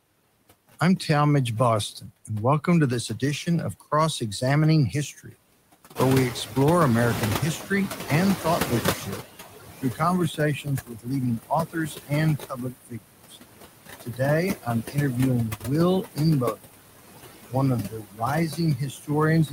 I'm Talmage Boston, and welcome to this edition of Cross Examining History, where we explore American history and thought leadership through conversations with leading authors and public figures. Today, I'm interviewing Will Inboden, one of the rising historians in the